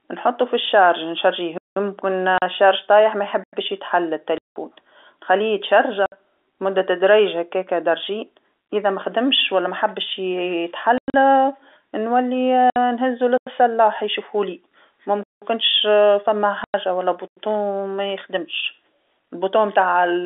نحطو فالشحن نشارجيه، يمكن الشحن طايح ما يحبش يتحل التيليفون، خليه يتشارجا مدة دريج هكاكا درجين، إذا ما خدمش ولا ما حبش ي- يتحل نولي نهزو للصلاح يشوفولي ممكنش فما حاجه ولا زر ما يخدمش، الزر تاع ال-